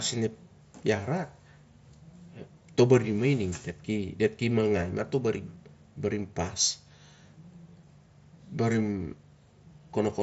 in ep yahrat, to barim ma ining. Diat ki malngai ma to barim, barim pas, barim